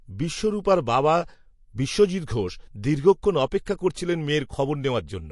বিশ্বরূপার বাবা বিশ্বজিত্ ঘোষ, দীর্ঘক্ষণ অপেক্ষা করছিলেন, মেয়ের খবর নেওয়ার জন্য